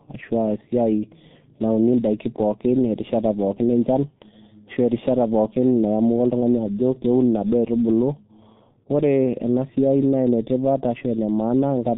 ashua esiai nauni edaiki pookin erishat pookin enchan ashu erishata pooki nayamua oltung'ani Ajo keun enaduo aitubulu ore ena siai y enetipat ashu ene maana enkata